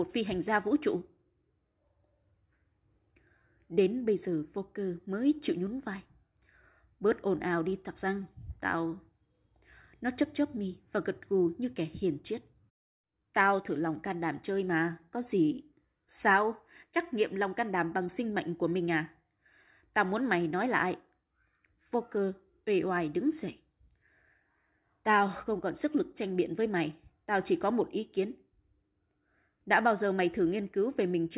một phi hành gia vũ trụ? Đến bây giờ Volker mới chịu nhún vai. Bớt ồn ào đi tặc răng, tao... Nó chấp chấp mi và gật gù như kẻ hiền triết. Tao thử lòng can đảm chơi mà, có gì... Sao? Trắc nghiệm lòng can đảm bằng sinh mệnh của mình à? Tao muốn mày nói lại. Volker uể oải đứng dậy. Tao không còn sức lực tranh biện với mày, tao chỉ có một ý kiến. Đã bao giờ mày thử nghiên cứu về mình chưa